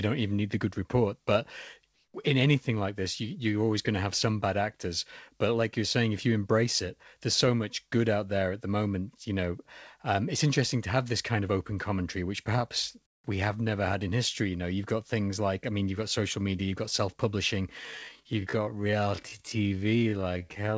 don't even need the good report, but. In anything like this, you, you're always going to have some bad actors. But like you're saying, if you embrace it, there's so much good out there at the moment. You know, um, it's interesting to have this kind of open commentary, which perhaps we have never had in history. You know, you've got things like, I mean, you've got social media, you've got self publishing, you've got reality TV like Helia,